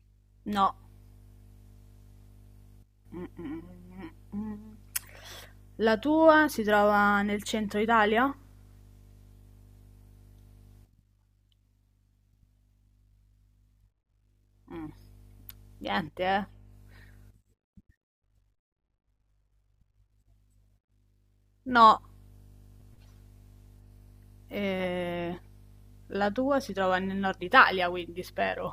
No. Mm, mm, mm, mm. mm. La tua si trova nel centro Italia? Mm. Niente, eh. No. Eh, la tua si trova nel nord Italia, quindi spero.